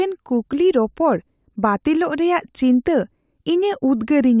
ᱠᱩᱠᱞᱤ ᱨᱚᱯᱚᱲ ᱵᱟᱹᱛᱤᱞᱚᱜ ᱨᱮᱭᱟᱜ ᱪᱤᱱᱛᱟᱹ ᱤᱧᱮ ᱩᱫᱜᱟᱹᱨᱤᱧᱟᱹ